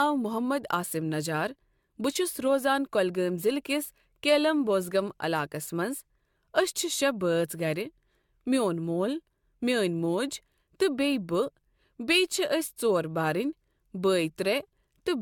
محمد آسم نجار بہٕ چھُس روزان کُلگٲمۍ ضلع کس کٮ۪لم بوزگم علاقس منٛز۔ أسۍ چھِ شےٚ بٲژ گرِ۔ میون مول میٲنۍ موج تہٕ بییہ بہٕ بییہِ چھِ أسۍ ژور بارٕنۍ۔ بٲے ترٛےٚ تہٕ